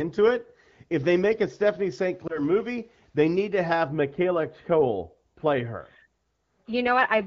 into it. If they make a Stephanie St. Clair movie, they need to have Michaela Coel play her. You know what? I